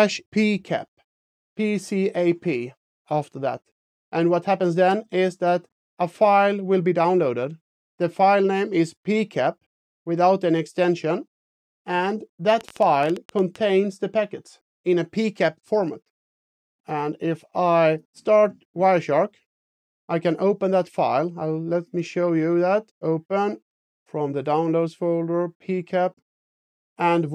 pcap, PCAP after that. And what happens then is that a file will be downloaded. The file name is pcap without an extension. And that file contains the packets in a pcap format. And if I start Wireshark, I can open that file. I'll, let me show you that. Open from the downloads folder, pcap. And